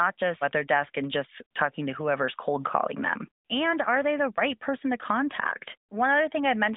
not just at their desk and just talking to whoever's cold calling them. And are they the right person to contact? One other thing I'd mention